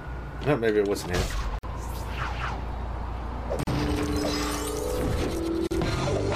No, maybe it wasn't here.